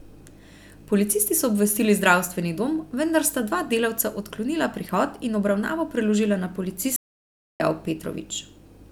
Policisti so obvestili zdravstveni dom, vendar sta dva delavca odklonila prihod in obravnavo preložila na policiste, dejal Petrovič.